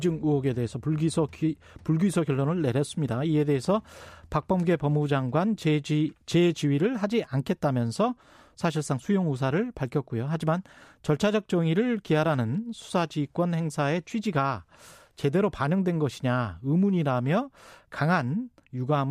위증 의혹에 대해서 불기소 기, 불기소 결론을 내렸습니다. 이에 대해서 박범계 법무부 장관 재지 제지위를 하지 않겠다면서 사실상 수용 의사를 밝혔고요. 하지만 절차적 정의를 기하라는 수사지휘권 행사의 취지가 제대로 반영된 것이냐 의문이라며 강한 유감을